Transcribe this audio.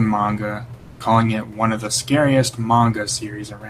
manga, calling it "one of the scariest manga series